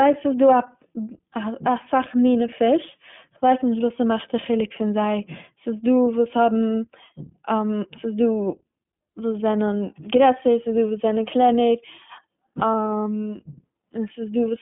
ס'איז דא אסאך מינע פיש, כ'ווייס נישט וואס ס'מאכט די חילוק פון זיי, ס'איז דא וואס האבן ס'איז וואס זענען גרעסער, ס'איז דא וואס זענען קלענער, און ס'איז דא וואס